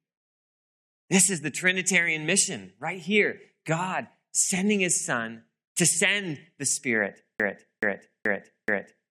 This is the Trinitarian mission right here God sending his Son to send the Spirit